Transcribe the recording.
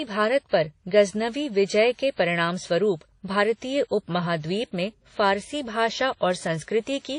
भारत पर गज़नवी विजय के परिणामस्वरूप भारतीय उपमहाद्वीप में फ़ारसी भाषा और संस्कृति की